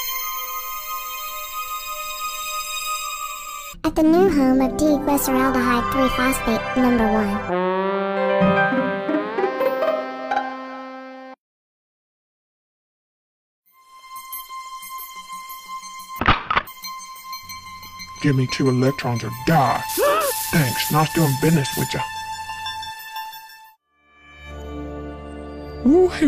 the new home of d 3-phosphate, number 1. give me two electrons or die. Thanks, not doing business with ya. Woohoo,